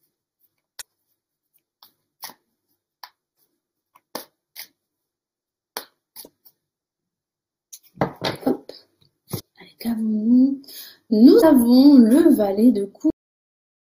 Nous avons le valet de coupe